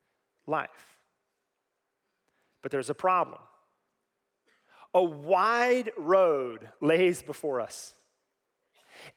life. But there's a problem. A wide road lays before us.